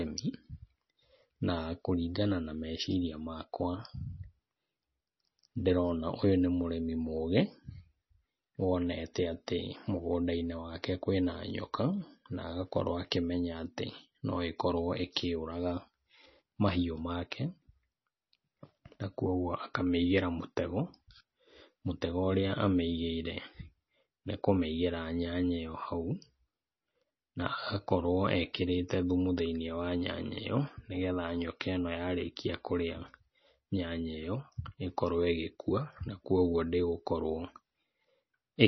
arĩmi. Na kũringana na meciiria makwa ndĩrona ũyũ nĩ mũrĩmi mũgi wonete atĩ mũgũnda-inĩ wake kwĩna nyoka na agakorwo akĩmenya atĩ no ĩkorwo ĩkĩũraga mahiũ make, na kwoguo akamĩigĩra mũtego. Mũtego ũrĩa amĩigĩire nĩ kũmĩigĩra nyanyeyo hau, na agakorwo ekĩrĩte thumu thĩiniĩ wa nyanya ĩyo, nĩgetha nyoka ĩno yarĩkia kũrĩa nyanya ĩyo, ĩkorwo ĩgĩkua na kwoguo ndĩgũkorwo